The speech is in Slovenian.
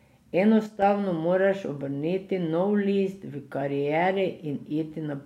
Enostavno moraš obrniti nov list v karieri in iti